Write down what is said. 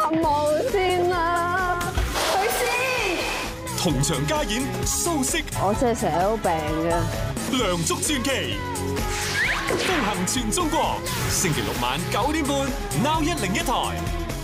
噴霧先啦，佢仙同场加演苏轼，我真系成日都病啊！梁祝传奇，风行全中国，星期六晚九点半，now 一零一台。